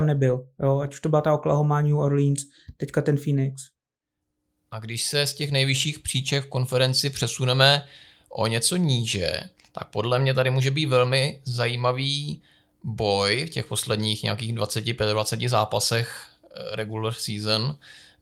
nebyl. Jo, ať už to byla ta Oklahoma, New Orleans, teďka ten Phoenix. A když se z těch nejvyšších příček v konferenci přesuneme o něco níže, tak podle mě tady může být velmi zajímavý boj v těch posledních nějakých 25-20 zápasech eh, regular season